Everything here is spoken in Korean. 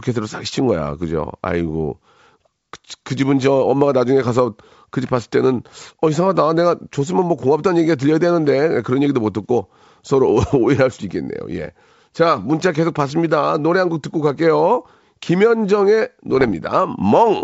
포켓으로 싹 시친 거야. 그죠? 아이고. 그, 그 집은 저 엄마가 나중에 가서 그 집 봤을 때는 어 이상하다 내가 줬으면 뭐 고맙다는 얘기가 들려야 되는데 그런 얘기도 못 듣고 서로 오해할 수 있겠네요. 예. 자 문자 계속 받습니다. 노래 한 곡 듣고 갈게요. 김현정의 노래입니다. 멍!